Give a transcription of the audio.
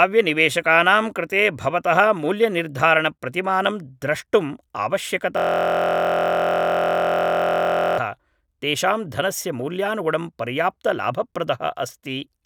सम्भाव्यनिवेशकानां कृते भवतः मूल्यनिर्धारणप्रतिमानं द्रष्टुं आवश्यकता तेषां धनस्य मूल्यानुगुणं पर्याप्तलाभप्रदः अस्ति